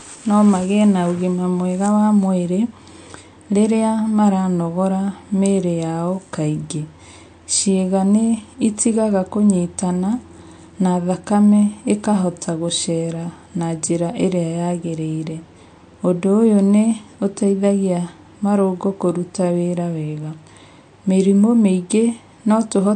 nomagĩe na ũgima mwega wa mwĩrĩ rĩrĩa maranogora mĩĩrĩ yao kaingĩ. Ciĩga nĩ itigaga kũnyitana na thakame ĩkahota gũceera na njĩra ĩrĩa yagĩrĩire. Ũndũ ũyũ nĩũteithagia marũngo kũruta wĩra wega. Mĩrimũ mĩingĩ notũhote